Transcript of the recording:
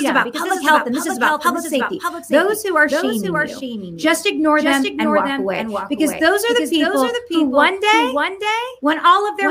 freedom because this is about public health and this is about public safety. Those who are shaming you, just ignore them and walk away because those are the people who one day, when